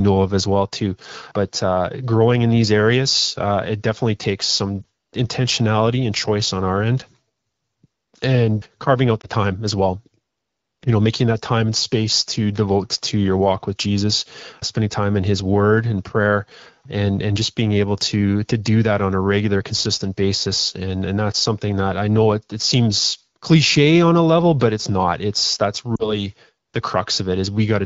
know of as well too but uh, growing in these areas uh, it definitely takes some intentionality and choice on our end and carving out time as well you know making that time and space to devote to your walk with jesus spending time in his word and prayer and and just being able to to do that on a regular consistent basis and and that's something that i know it, it seems cliche on a level, but it's not. It's that's really the crux of it is we got to